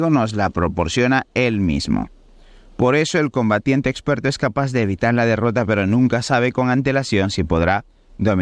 nos la proporciona él mismo. Por eso el combatiente experto es capaz de evitar la derrota pero nunca sabe con antelación si podrá